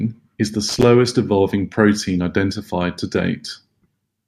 is the slowest-evolving protein identified to date.